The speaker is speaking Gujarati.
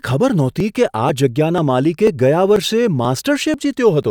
ખબર નહોતી કે આ જગ્યાના માલિકે ગયા વર્ષે માસ્ટરશેફ જીત્યો હતો!